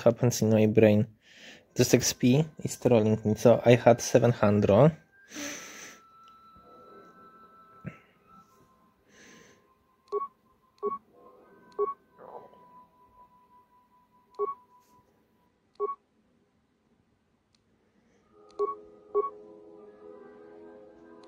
happens in my brain. This XP is trolling me. So I had 700.